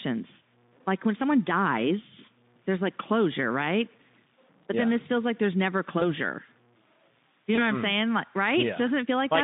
questions. Like when someone dies, there's like closure, right? But yeah. then this feels like there's never closure you what I'm mm. saying? Like, right? Yeah. Doesn't it feel like, like